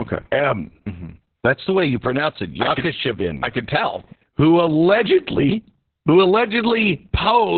okay. am. Mm-hmm. That's the way you pronounce it, Yakashevin. I could tell. Who allegedly who allegedly posed